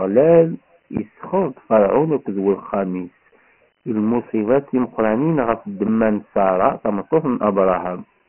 Ameɣlal isxeḍ-d Ferɛun akked wat wexxam-is s lmuṣibat timeqranin ɣef ddemma n Ṣara, tameṭṭut n Abṛaham.